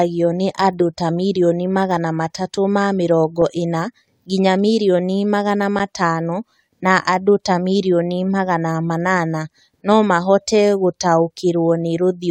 nĩ andũ ta mirioni magana matatũ ma mirongo ina[ 340] nginya mirioni magana matano[500], na andũ ta mirioni magana manana[800] no mahote gũtaũkĩrũo nĩ rũthiomi